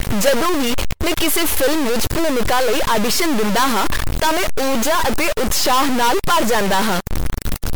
ਜਦੋਂ ਵੀ ਮੈਂ ਕਿਸੇ ਫ਼ਿਲਮ ਵਿੱਚ ਭੂਮਿਕਾ ਲਈ ਆਡੀਸ਼ਨ ਦਿੰਦਾ ਹਾਂ ਤਾਂ ਮੈਂ ਊਰਜਾ ਅਤੇ ਉਤਸ਼ਾਹ ਨਾਲ ਭਰ ਜਾਂਦਾ ਹਾਂ।